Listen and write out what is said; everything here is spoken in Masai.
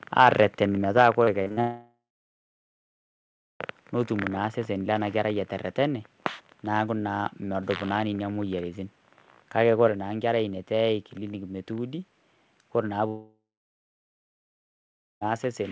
aareten metaa ore netum naa sesen lena kerai eretene neeku naa medup ninye moyiaritin kake ore taa nkerai neutu eyai kilinik metuudi neeku naa ketum